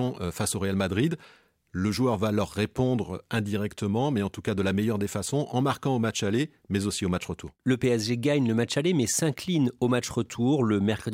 face au Real Madrid. Le joueur va leur répondre indirectement, mais en tout cas de la meilleure des façons, en marquant au match aller, mais aussi au match retour. Le PSG gagne le match aller, mais s'incline au match retour le mercredi